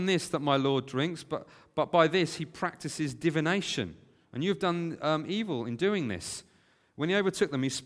this that my Lord drinks, but, but by this he practices divination. And you have done um, evil in doing this. When he overtook them, he